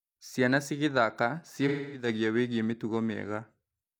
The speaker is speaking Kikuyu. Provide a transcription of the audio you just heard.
Ciana cigĩthaka, ciĩbundithagia wĩgiĩ mĩtugo mĩega.